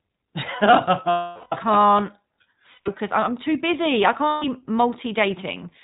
I can't focus. I'm too busy. I can't be multi dating.